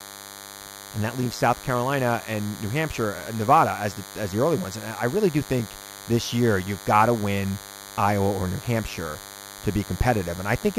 And that leaves South Carolina and New Hampshire, uh, Nevada as the, as the early ones. And I really do think this year you've got to win Iowa or New Hampshire to be competitive. And I think